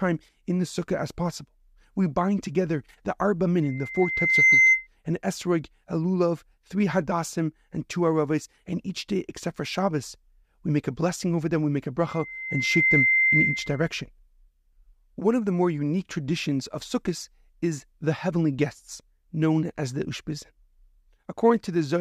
time in the Sukkah as possible. We bind together the Arba Minim, the four types of fruit, an esrog, a lulav, three hadassim, and two aravis, and each day except for Shabbos, we make a blessing over them, we make a bracha, and shake them in each direction. One of the more unique traditions of Sukkot is the heavenly guests, known as the Ushpiz. According to the Zohar